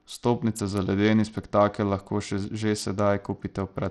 Vstopnice za ledeni spektakel lahko že sedaj kupite v